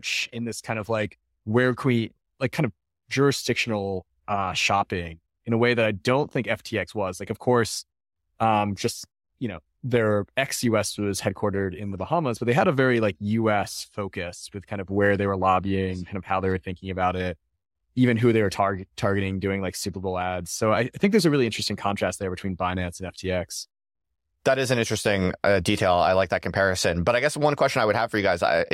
much in this kind of like where can we like kind of jurisdictional uh, shopping in a way that I don't think FTX was. Like, of course, um, just you know, their ex US was headquartered in the Bahamas, but they had a very like US focus with kind of where they were lobbying, kind of how they were thinking about it even who they were tar- targeting, doing like Super Bowl ads. So I, I, think there's a really interesting contrast there between Binance and FTX. That is an interesting uh, detail. I like that comparison. But I guess one question I would have for you guys, I,